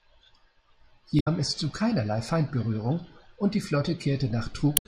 kam es zu keinerlei Feindberührung, und die Flotte kehrte nach Truk